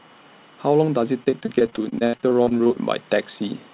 How Long Does IT Take to get to Netheravon Road By Taxi